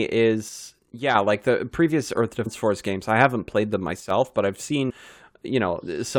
is yeah like the previous earth defense force games i haven't played them myself but i've seen you know some